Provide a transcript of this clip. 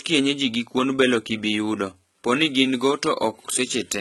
kienyeji gi kuon bel okibiyudo. Poni gin go to ok seche tee.